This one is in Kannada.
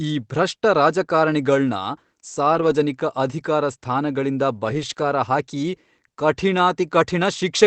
ಈ ಭ್ರಷ್ಟ ರಾಜಕಾರಣಿಗಳ್ನ ಸಾರ್ವಜನಿಕ ಅಧಿಕಾರ ಸ್ಥಾನಗಳಿಂದ ಬಹಿಷ್ಕಾರ ಹಾಕಿ ಕಠಿಣಾತಿಕಠಿಣ ಶಿಕ್ಷೆ